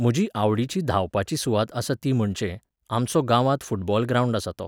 म्हजी आवडीची धांवपाची सुवात आसा ती म्हणचे, आमचो गांवांत फुटबॉल ग्रांवड आसा तो.